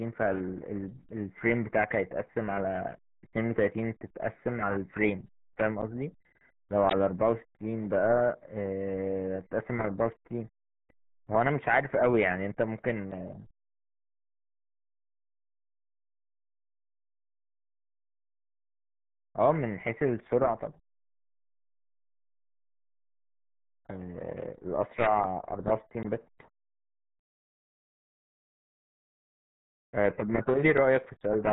فالفريم بتاعك هيتقسم على 32 تتقسم على الفريم فاهم قصدي لو على 64 بقى آه، هتتقسم على 64 هو انا مش عارف قوي يعني انت ممكن اه من حيث السرعة طبعا آه، الاسرع 64 بت آه، طب ما تقولي رأيك في السؤال ده